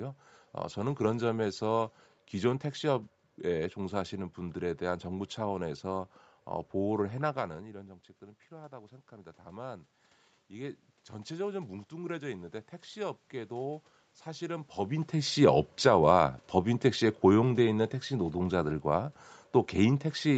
어, 저는 그런 점에서 기존 택시업에 종사하시는 분들에 대한 정부 차원에서 어, 보호를 해나가는 이런 정책들은 필요하다고 생각합니다. 다만 이게 전체적으로 좀 뭉뚱그려져 있는데 택시 업계도 사실은 법인 택시 업자와 법인 택시에 고용돼 있는 택시 노동자들과 또 개인 택시를 아,